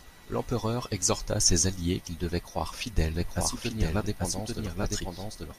L'empereur exhorta ces alliés, qu'il devait croire fidèles, à soutenir l'indépendance de leur patrie.